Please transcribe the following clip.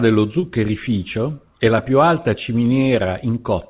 dello zuccherificio è la più alta ciminiera in